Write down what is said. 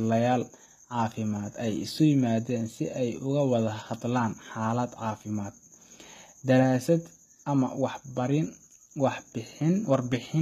xirfadlayaal caafimaad ay isu yimaadeen si ay uga wada hadlaan xaalad caafimaad, daraasad, ama warbixin